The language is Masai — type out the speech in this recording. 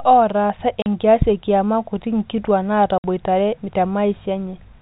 ootaasa enkias ekiama kuti inkituaak naataboitare temaisha enye